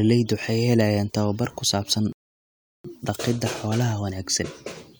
Beeraleydu waxay helayaan tababar ku saabsan dhaqidda xoolaha wanaagsan.